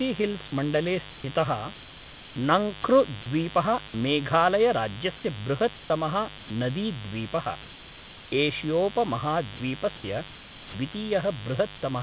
मण्डले स्थितः नंख्नुद्वीपः मेघालयराज्यस्य बृहत्तमः नदीद्वीपः, एशियोपमहाद्वीपस्य द्वितीयः बृहत्तमः